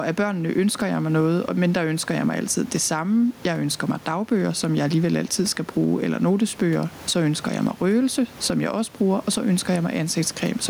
af børnene ønsker jeg mig noget, men der ønsker jeg mig altid det samme. Jeg ønsker mig dagbøger, som jeg alligevel altid skal bruge, eller notesbøger. Så ønsker jeg mig røgelse, som jeg også bruger, og så ønsker jeg mig ansigtscreme, som